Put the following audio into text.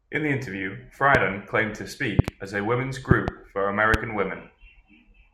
In the interview, Friedan claimed to speak as a women's group for American women.